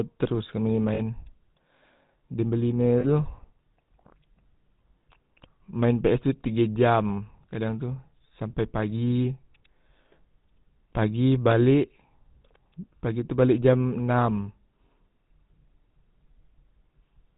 teros kami maen, dem be lime tu main ps tu tige jam kadang tu sampai pagi, pagi balek, pagi tu balek jam enam,